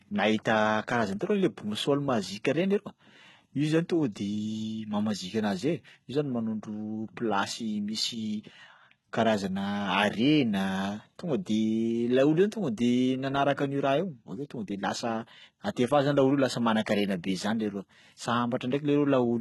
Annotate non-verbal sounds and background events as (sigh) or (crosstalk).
nahita karazana hitanao le boussole magique reny leroa, io zany tonga de (noise) mahamazika anazy zay io zany manondro plasy misy (noise) karazana harena, tonga de laolo io zany tonga de nanaraka an'io raha io akeo tonga de lasa antefà zany laolo io lasa manan-karena be zany leroa, sambatra ndraiky leroa laolo